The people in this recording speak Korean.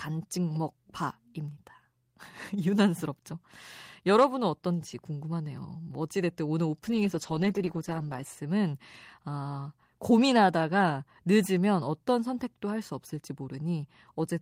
간찍먹파입니다. 유난스럽죠. 여러분은 어떤지 궁금하네요. 뭐 어찌됐든 오늘 오프닝에서 전해드리고자 한 말씀은, 아, 고민하다가 늦으면 어떤 선택도 할 수 없을지 모르니, 어쨌든